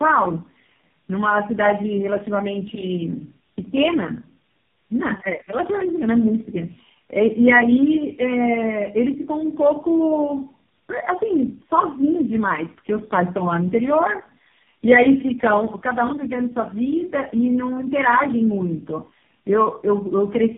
Paulo, numa cidade relativamente pequena. Não, é relativamente pequeno, é muito pequeno. É, e aí é, eles ficam um pouco per- assim, sozinhos demais, porque os pais estão lá no interior, e aí ficam cada um vivendo sua vida e não interagem muito. Eu, eu, eu cresci